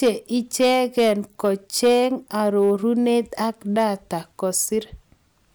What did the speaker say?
ichegenkocheng arorunet ak data kosir.